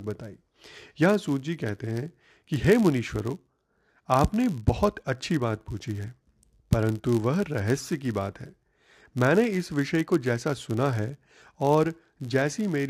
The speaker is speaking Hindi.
बताई यहाँ सूत जी कहते हैं कि हे मुनीश्वरों आपने बहुत अच्छी बात पूछी है परंतु वह रहस्य की बात है मैंने इस विषय को जैसा सुना है और जैसी मेरी